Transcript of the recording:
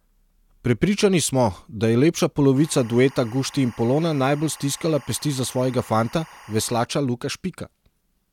Prepričani smo, da je lepša polovica dueta Gušti in Polona najbolj stiskala pesti za svojega fanta, veslača Luka Špika.